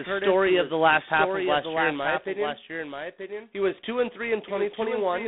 Curtis, who was the story of the last half of last year, in my opinion. He was two and three